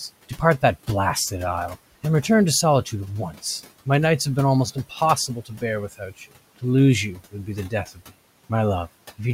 depart that blasted isle, and return to solitude at once. My nights have been almost impossible to bear without you. To lose you would be the death of me. My love, if you